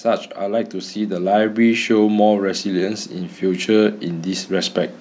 such I like to see the library show more resilience in future in this respect